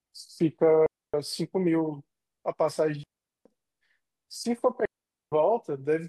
Fica cinco mil a passagem Se for pegar volta, deve